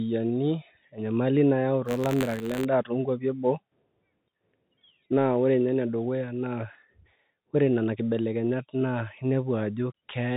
ooropiyiani enyamali nayau toolamirak lendaa toonkuapi eboo naa ore ninye enedukuya naa ore nena kibelekenyat naa inepu ajo keya